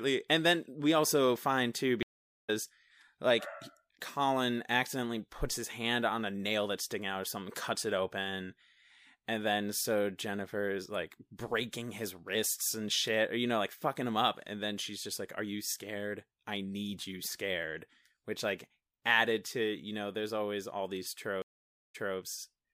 And then we also find too because, like, Colin accidentally puts his hand on a nail that's sticking out or something, cuts it open. And then so Jennifer is like breaking his wrists and shit, or you know, like fucking him up. And then she's just like, Are you scared? I need you scared. Which like added to, you know, there's always all these tropes